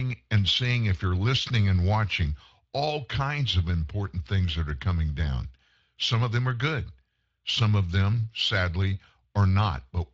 and seeing, if you're listening and watching, all kinds of important things that are coming down. Some of them are good, some of them, sadly, are not. But